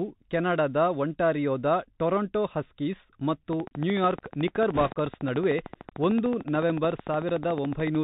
ಕೆನಡಾದ ಒಂಟಾರಿಯೋದ Toronto Huskies ಮತ್ತು ನ್ಯೂಯಾರ್ಕ್ ನಿಕ್ಕರ್‌ಬಾಕರ್ಸ್ ನಡುವೆ ಒಂದು ನವೆಂಬರ್ ಸಾವಿರದ ಒಂಬೈನೂರ